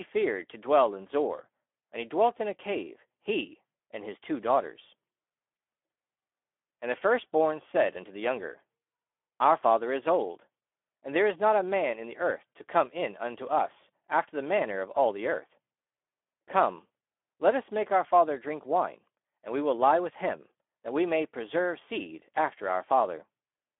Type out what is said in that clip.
feared to dwell in Zoar, and he dwelt in a cave, he and his two daughters. And the firstborn said unto the younger, our father is old, and there is not a man in the earth to come in unto us after the manner of all the earth. Come, let us make our father drink wine, and we will lie with him, that we may preserve seed after our father.